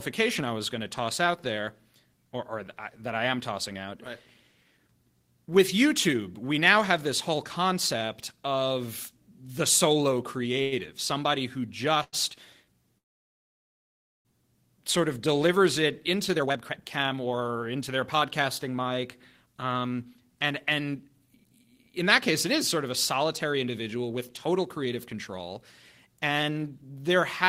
qualification I was going to toss out there, or, or th- that I am tossing out, right with YouTube, we now have this whole concept of the solo creative, somebody who just sort of delivers it into their webcam or into their podcasting mic. Um, and, and in that case, it is sort of a solitary individual with total creative control. And there